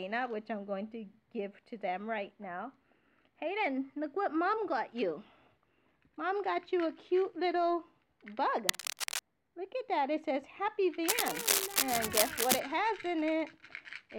Elena which I'm going to give to them right now Hayden look what mom got you mom got you a cute little bug look at that it says happy van and guess what it has in it